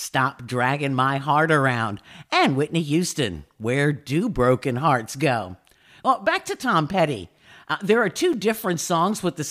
Stop Dragging My Heart Around, and Whitney Houston, Where Do Broken Hearts Go? Well, back to Tom Petty. Uh, there are two different songs with the